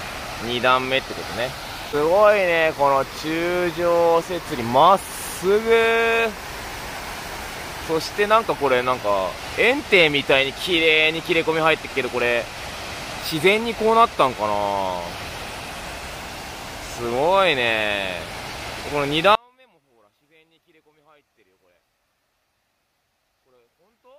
2段目ってことねすごいねこの中上設理まっすぐそしてなんかこれなんか園庭みたいに綺麗に切れ込み入ってくけるこれ自然にこうなったんかなすごいねこの2段目もほら自然に切れ込み入ってるよこれこれ本当